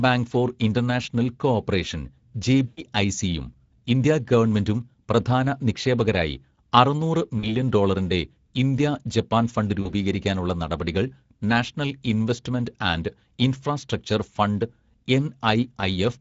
bank for‍ international‍ cooperation‍ ജെബിഐസിയും India ഗവണ്മെന്റും പ്രധാന നിക്ഷേപകരായി അറുന്നൂറ് മില്യണ്‍ ഡോളറിന്റെ ഇന്ത്യ ജപ്പാന്‍ ഫണ്ട് രൂപീകരിക്കാനുള്ള നടപടികള്‍ national‍ investment and infrastructure‍ fund NIIF